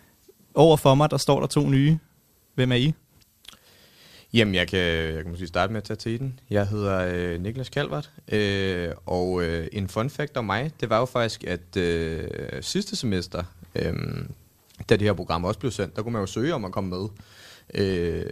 over for mig, der står der to nye. Hvem er I? Jamen, jeg kan, jeg kan måske starte med at tage til den. Jeg hedder øh, Niklas Kalvert, øh, og øh, en fun fact om mig, det var jo faktisk, at øh, sidste semester, øh, da det her program også blev sendt, der kunne man jo søge om at komme med. Øh,